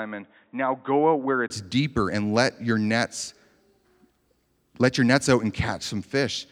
Simon, "Now go out where it's deeper and let your nets let your nets out and catch some fish."